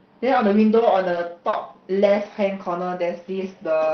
then on the window on the top left hand corner there's this the